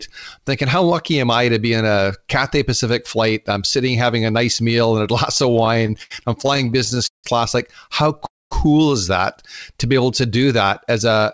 thinking, how lucky am I to be in a Cathay Pacific flight? I'm sitting having a nice meal and a glass of wine. I'm flying business class. Like, how cool is that to be able to do that as a,